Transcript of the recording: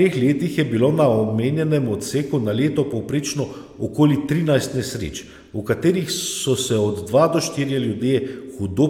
treh letih je bilo na omenjenem odseku na leto povprečno okoli trinajst nesreč, v katerih so se od dva do štirje ljudje hudo